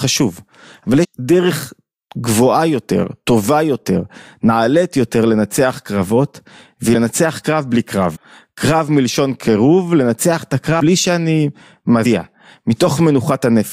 חשוב, אבל דרך גבוהה יותר, טובה יותר, נעלית יותר לנצח קרבות, והיא לנצח קרב בלי קרב. קרב מלשון קירוב, לנצח את הקרב בלי שאני מזיע, מתוך מנוחת